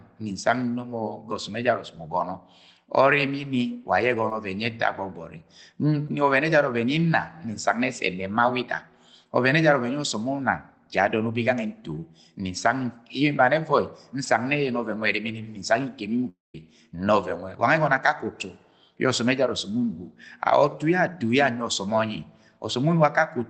nni nsana yẹ nno mọ sẹ ọsọm ẹjara ọsọm usọnọ orimini wa ayr ẹgọnọ ọvẹn gwud ẹta gbọgbọri ọvẹn ẹjara ọvẹn yẹ nna nni nsana nnẹ sẹ ẹnẹb ma wida. Ọvẹn ẹjara ọvẹn yẹ ọsọm una, ja adọn ubi gange nto nni nsang nne, emani ẹvọi nsang nnẹ ọvẹn nwẹ ẹrimini nini nni nsang yẹ nkemi mọ nna ọvẹn nwẹ wa nwẹ ẹgọnọ akake utu yẹ ọsọm ẹjara ọsọm utu yẹ ato yẹ anyi ọsọm wẹ unu go akake utu